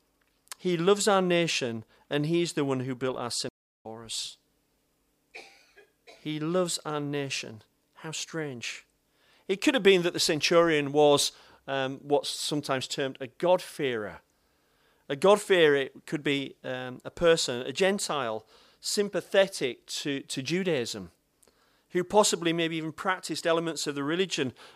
He loves our nation, and he's the one who built our synagogue for us. He loves our nation. How strange. It could have been that the centurion was um, what's sometimes termed a God-fearer. A God-fearer could be um, a person, a Gentile, sympathetic to, to Judaism, who possibly maybe even practiced elements of the religion